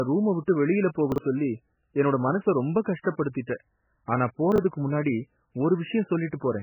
ரூம விட்டு வெளியில போகச் சொல்லி என்னோட மனசை ரொம்ப கஷ்டப்படுத்திட்ட. ஆனா போறதுக்கு முன்னாடி ஒரு விஷயம் சொல்லிட்டுப் போறேன்.